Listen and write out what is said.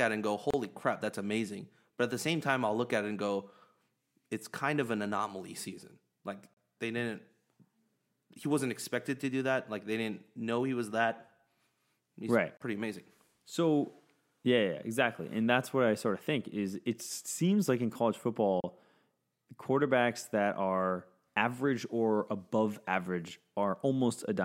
at it and go, "Holy crap, that's amazing!" But at the same time, I'll look at it and go, "It's kind of an anomaly season. Like they didn't he wasn't expected to do that. Like they didn't know he was that. He's right. pretty amazing. So yeah, yeah, exactly. And that's what I sort of think is it seems like in college football, quarterbacks that are average or above average are almost a dime